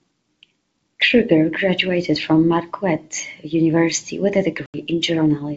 Krueger graduated from Marquette University with a degree in journalism.